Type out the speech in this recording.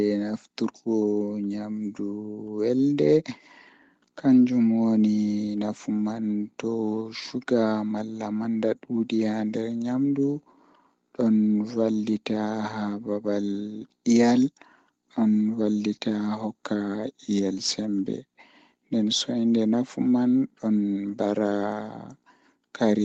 feewi fi jeyɗe, kadi miɗo waɗi waawugol